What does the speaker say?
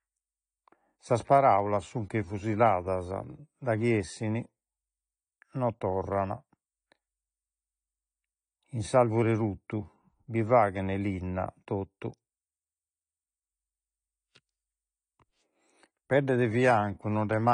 sas paraulas sun che fusiladas, daghi 'essini no torran. In s'arvure ruttu bi faghen linna totu. Pedde de fiancu nonde